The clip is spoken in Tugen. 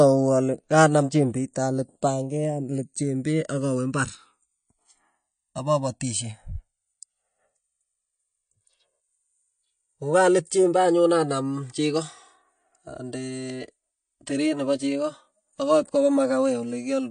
atau ale kanam chembeit alit panget, alit chembe, akawe mbar. apapatishe, kokalit chembe anyun anam cheko, ande teret nepo cheko, akaip kopa makaweo olekialdoe,